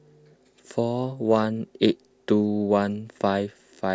four one eight two one five five